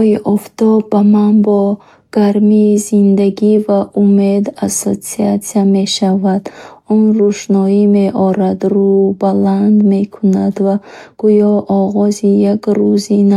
офтоб ба ман бо гармӣ, зиндагӣ ва умед ассоатсия мешавад. Он рӯшноӣ меорад, рӯҳбаланд мекунад ва гӯё оғози як рӯзи